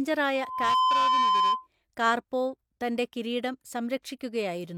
ചലഞ്ചറായ കാസ്പറോവിനെതിരെ കാർപോവ് തന്റെ കിരീടം സംരക്ഷിക്കുകയായിരുന്നു.